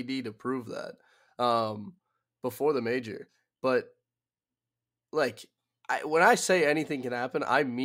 KD to prove that um, before the major. But like I, when I say anything can happen, I